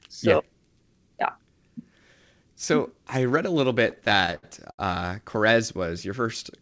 So, yeah. yeah. So I read a little bit that uh, was your first